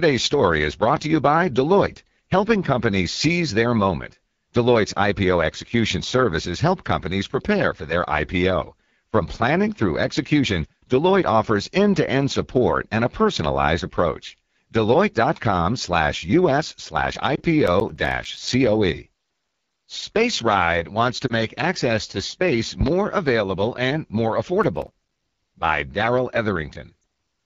Today's story is brought to you by Deloitte, helping companies seize their moment. Deloitte's IPO execution services help companies prepare for their IPO. From planning through execution, Deloitte offers end-to-end support and a personalized approach. Deloitte.com slash US slash IPO dash COE. SpaceRyde wants to make access to space more available and more affordable. By Darrell Etherington.